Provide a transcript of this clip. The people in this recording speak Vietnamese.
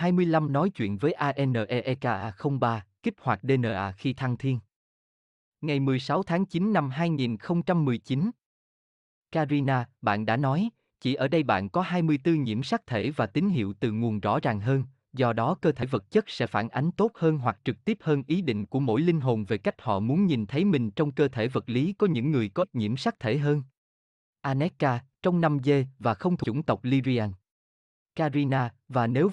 nói chuyện với ANEEKA03, kích hoạt DNA khi thăng thiên. Ngày 16 tháng 9 năm 2019. Karina, bạn đã nói, chỉ ở đây bạn có 24 nhiễm sắc thể và tín hiệu từ nguồn rõ ràng hơn, do đó cơ thể vật chất sẽ phản ánh tốt hơn hoặc trực tiếp hơn ý định của mỗi linh hồn về cách họ muốn nhìn thấy mình trong cơ thể vật lý có những người có ít nhiễm sắc thể hơn. Aneka, trong năm d và không thuộc chủng tộc Lyrian. Karina, và nếu